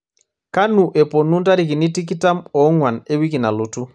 kanu epuonu ntarikini tikitam oong'uan ewiki nalotu